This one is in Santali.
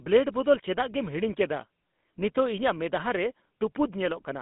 ᱵᱞᱮᱰ ᱵᱚᱫᱚᱞ ᱪᱮᱫᱟᱜᱮᱢ ᱦᱤᱲᱤᱧ ᱠᱮᱰᱟ ? ᱱᱤᱛᱚᱜ ᱤᱧᱟᱜ ᱢᱮᱫᱦᱟ ᱨᱮ ᱛᱩᱯᱩᱫ ᱧᱮᱞᱚᱜ ᱠᱟᱱᱟ